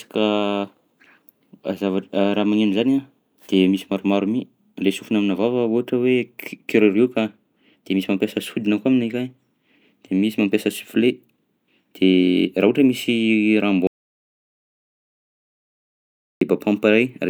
resaka zavatr- raha magneno izany de misy maromaro mi, le sofina aminà vava ohatra hoe ki- kiririoka, de misy mampiasa sodina koa aminay akagny, de misy mampiasa sifle, de raha ohatra misy raha amboamboarina bapampa regny,